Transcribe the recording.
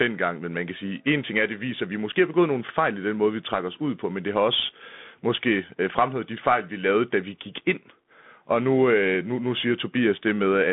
dengang, men man kan sige, en ting er, at det viser, at vi måske har begået nogle fejl i den måde, vi trækker os ud på, men det har også måske øh, fremhævet de fejl, vi lavede, da vi gik ind. Og nu, øh, nu, nu siger Tobias det med, at